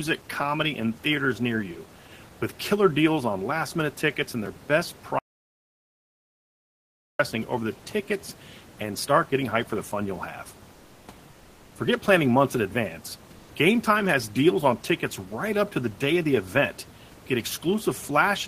music, comedy, and theaters near you. With killer deals on last minute tickets and their best price stressing over the tickets and start getting hyped for the fun you'll have. Forget planning months in advance. Game Time has deals on tickets right up to the day of the event. Get exclusive flash